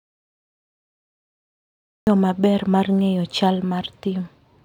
yo maber mar ng'eyo chal mar thim.